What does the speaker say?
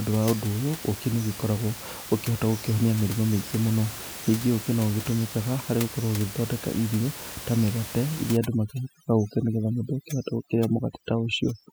ũndũ wa ũndũ ũyũ ũkĩ nĩ ũkoragwo ũkĩhota gukĩhonia mĩrimũ mĩingĩ mũno . Ningĩ ũkĩ no ũgĩtũmĩkaga harĩ gũkorwo ũgĩthondeka irio ta mĩgate irĩa andũ makĩhakaga ũkĩ nĩgetha mũndũ akĩhote gũkĩrĩa mũgate ta ũcio.